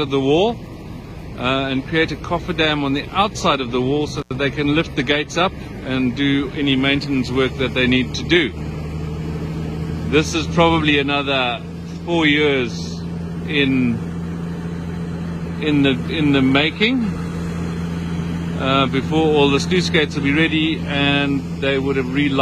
of the wall uh, and create a cofferdam on the outside of the wall so they can lift the gates up and do any maintenance work that they need to do. This is probably another four years in in the in the making uh, before all the sluice gates will be ready and they would have